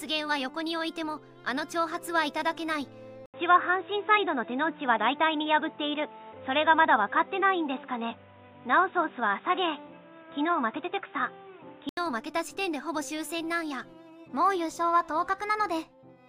言は横に置いても、あの挑発はいただけない。うちは阪神サイドの手の内は大体見破っている。それがまだ分かってないんですかね。なおソースは朝芸。昨日負けてて草。昨日負けた時点でほぼ終戦なんや。もう優勝は当確なので、